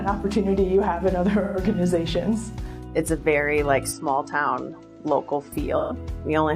an opportunity you have in other organizations. It's a very like small town local feel. We only